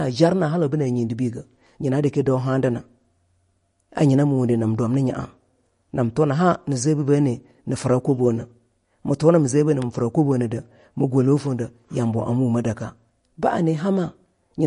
jarna halo bina nyidi bigeh anyina mi wundi nam dwamni nya a na tuna ha nize bibeni ni fira kobone mi tuna mi zebibeni mifra kobo nide mii gwalwo fude yambo ham wume daka baa ni hama.